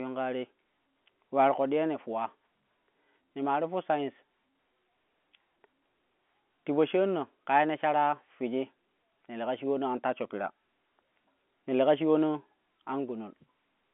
yuun kaa tei ule ular ƙoɗɗi ye ne fuwa. Ne maa ti fu science ti poshaarino ka ye ne shara fiji ne leka shiulano an tashsho pira, ne leka shiulano an gunul